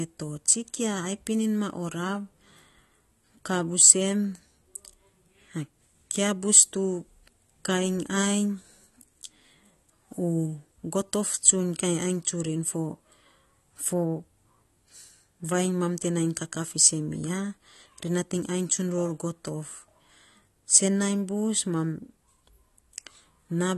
ka busem, kia bus to kainy ainy, u gotouf tsun kainy ainy tsuri fo, fo vainy ma, te nainy kakaa fiisen miya, ri natiny ainy tsun ror gotof, sen nainy bus mam naa